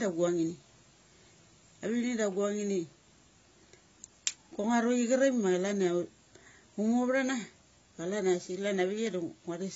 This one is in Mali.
da aguang ini. Avani da agu ang ini guang nga roki cha raik ma chalan ia va umovtha na, ma calan a si chalan avichai du ngua thes